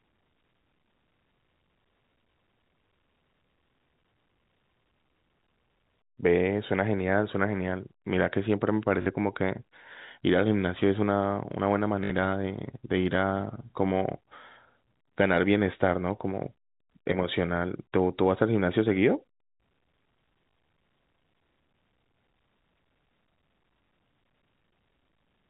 Ve, suena genial, suena genial. Mira que siempre me parece como que ir al gimnasio es una, una buena manera de, de ir a como ganar bienestar, ¿no? Como emocional. ¿Tú, tú vas al gimnasio seguido?